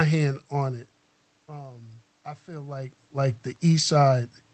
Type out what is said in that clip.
hand on it, um, I feel like like the east side